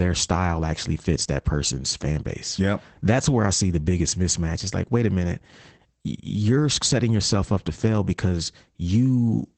their style actually fits that person's fan base. Yep. That's where I see the biggest mismatch. It's like, wait a minute, you're setting yourself up to fail because you